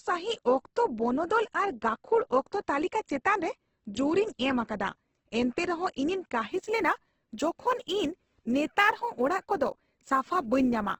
ᱥᱟᱹᱦᱤᱡ ᱚᱠᱛᱚ ᱵᱚᱱᱚᱫᱚᱞ ᱟᱨ ᱜᱟᱹᱠᱷᱩᱲ ᱚᱠᱛᱚ ᱛᱟᱹᱞᱤᱠᱟ ᱪᱮᱛᱟᱱᱨᱮ ᱡᱳᱨᱤᱧ ᱮᱢ ᱟᱠᱟᱫᱟ, ᱮᱱᱛᱮ ᱨᱮᱦᱚᱸ ᱤᱧᱤᱧ ᱠᱟᱺᱦᱤᱥ ᱞᱮᱱᱟ ᱡᱚᱠᱷᱚᱱ ᱤᱧ ᱱᱮᱛᱟᱨᱦᱚᱸ ᱚᱲᱟᱜ ᱠᱚᱫᱚ ᱥᱟᱯᱷᱟ ᱵᱟᱹᱧ ᱧᱟᱢᱟ